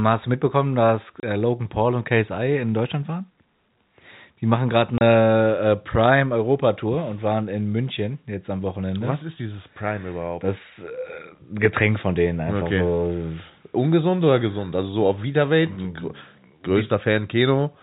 hast du mitbekommen, dass äh, Logan Paul und KSI in Deutschland waren? Die machen gerade eine Prime Europa Tour und waren in München jetzt am Wochenende. Was ist dieses Prime überhaupt? Das Getränk von denen einfach okay. so. Ungesund oder gesund? Also so auf Wiederwelt. Mhm Größter Fan Keno.